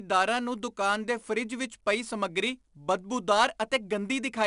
ਖ਼ਰੀਦਦਾਰਾਂ ਨੂੰ ਦੁਕਾਨ ਦੇ ਫਰਿੱਜ ਵਿੱਚ ਪਈ ਸਮੱਗਰੀ ਬਦਬੂਦਾਰ ਅਤੇ ਗੰਦੀ ਦਿਖਾਈ